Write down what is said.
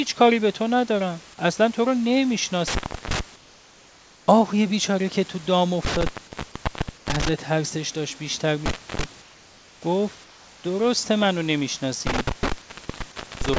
کاری به تو ندارم اصلا تو رو نمیشناسم آهوی بیچاره که تو دام افتاده ترسش داشت بیشتر میشد گفت درسته منو نمیشناسی